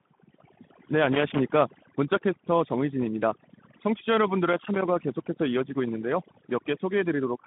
네, 안녕하십니까. 문자캐스터 정희진입니다. 청취자 여러분들의 참여가 계속해서 이어지고 있는데요. 몇 개 소개해드리도록